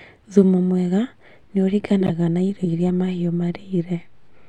Thumu mwega nĩũringanaga na irio irĩa mahiũ marĩire